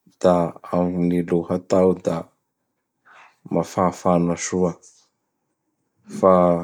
da am gny lohatao da mafafana soa. Fa